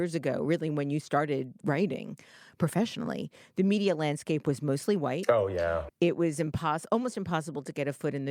ago, really when you started writing professionally, the media landscape was mostly white. Oh, yeah. It was impos- almost impossible to get a foot in the